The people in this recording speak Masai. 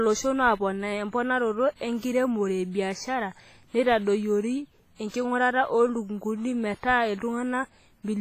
loshon aponaa emponaroto enkiremore ebiashara neitadoyioroi enkingurata oo lukunkuni meta iltungana